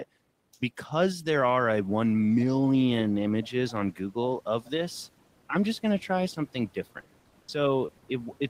Because there are a one million images on Google of this, I'm just going to try something different. So it, it's